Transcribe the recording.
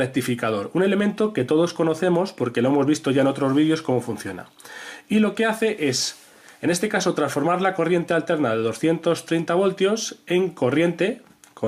rectificador, un elemento que todos conocemos porque lo hemos visto ya en otros vídeos cómo funciona. Y lo que hace es en este caso, transformar la corriente alterna de 230 voltios en corriente